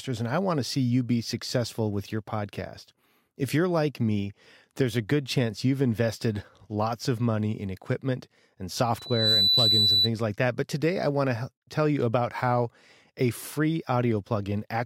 and I want to see you be successful with your podcast. If you're like me, there's a good chance you've invested lots of money in equipment and software and plugins and things like that. But today I want to tell you about how a free audio plugin